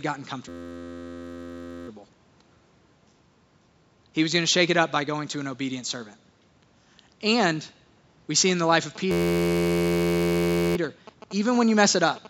gotten comfortable. He was going to shake it up by going to an obedient servant. And we see in the life of Peter, even when you mess it up